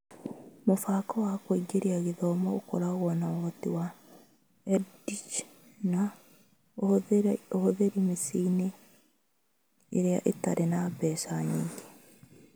Mũbango wa kũingĩra gĩthomo ũkoragwo na ũhutio wa EdTech na ũhũthĩri mĩciĩ-inĩ ĩrĩa ĩtarĩ na mbeca nyingĩ.